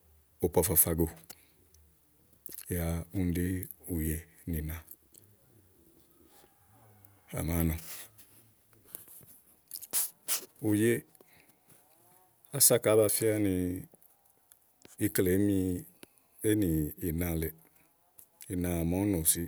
opo afafa go yá úni ɖí ùye nìna à màáa nɔ ùye, kása kàá ba fía ni ikle èé mi éènì na lèe màa úni nò si.